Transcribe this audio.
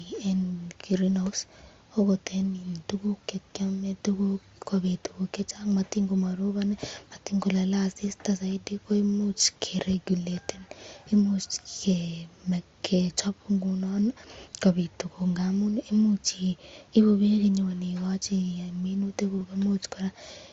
eng green house akot eng tukuk chekyame sikobit tukuk chechang matin komarobon, matin kolale asista zaidi imuch keregyulaten